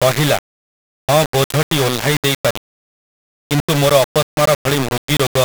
କହିଲା, ହଁ ବୋଝଟି ଓହ୍ଲାଇ ଦେଇ ପାରିବି, କିନ୍ତୁ ମୋର ଅପସ୍ମାର ଭଳି ମୃଗୀ ରୋଗ